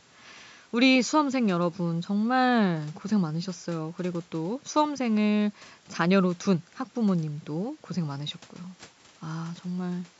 우리 수험생 여러분 정말 고생 많으셨어요. 그리고 또 수험생을 자녀로 둔 학부모님도 고생 많으셨고요. 아, 정말